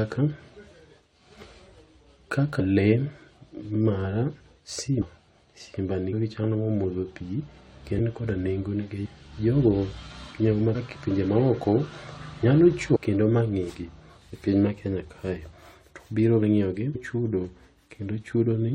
kaka, kaka lee mar simba. simba ni chalma omodho pii kendo gin kod nengo nikech jogo ma owuok e pinje ma oko nyalo chopo kendo ma ng'igi. epiny mar Kenya kae. To biro dhi ng'iyogi chudo. Kendo chudo ni